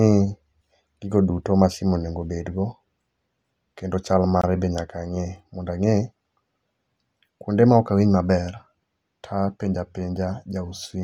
gigo duto ma simu onego obed go, kendo chal mare be nyaka angé, mondo angé kuonde ma ok awinj maber, ta penja penja ja us